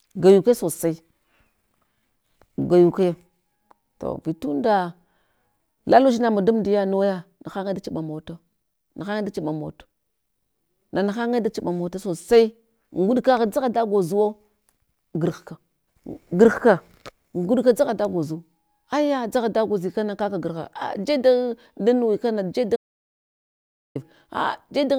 Gwayuke sosai, gwayukuya to tunda lala udzina mawa damdiya nuwaya nahe da chuɓama wato nahanye da chiɓa mawata, nanahanye da chuɓamawata sosai, nguɗ kagh dzagha da gwozuwo, tugarhka, gavhka, nguɗka dzagha da gwozo aya dzagha da gwoze kana kaka gavha, a jeɗdan aa jeɗ da